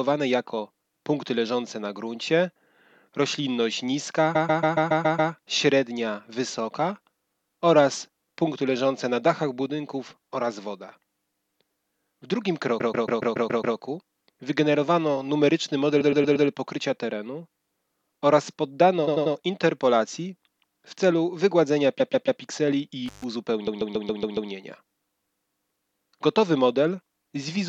jako punkty leżące na gruncie, roślinność niska, średnia, wysoka oraz punkty leżące na dachach budynków oraz woda. W drugim kroku wygenerowano numeryczny model pokrycia terenu oraz poddano interpolacji w celu wygładzenia pikseli i uzupełnienia. Gotowy model